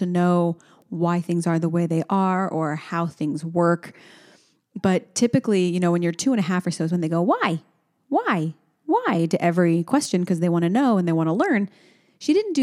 know why things are the way they are or how things work. But typically, you know, when you're two and a half or so is when they go, why? Why? why to every question because they want to know and they want to learn. She didn't do